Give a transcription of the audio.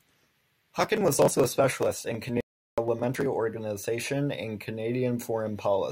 Hockin was also a specialist in Canadian parliamentary organization and Canadian foreign policy.